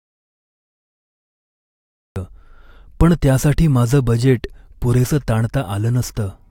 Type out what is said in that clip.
पण त्यासाठी माझं बजेट पुरेसं ताणता आलं नसतं.